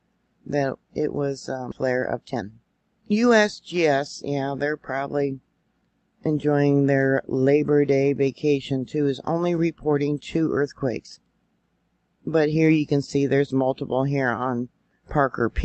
that it was um, flare of 10. USGS, yeah, they're probably enjoying their Labor Day vacation too, is only reporting two earthquakes. But here you can see there's multiple here on Parker